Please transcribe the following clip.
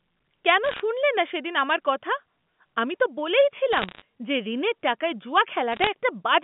কেন শুনলেনা সেদিন আমার কথা? আমি তো বলেই ছিলাম যে ঋণের টাকায় জুয়া খেলাটা একটা বাজে